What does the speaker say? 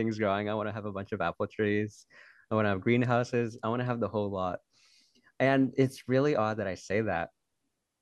things growing. I want to have a bunch of apple trees. I want to have greenhouses. I want to have the whole lot. And it's really odd that I say that